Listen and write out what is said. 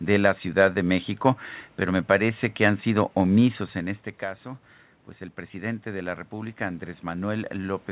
de la Ciudad de México, pero me parece que han sido omisos en este caso pues el presidente de la República, Andrés Manuel López